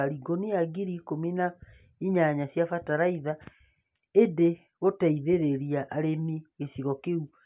ngunia ngiri ikumi na inyanya cia bataraitha. Ĩndĩ gũteithĩrĩria arĩmi a gĩcigo kĩu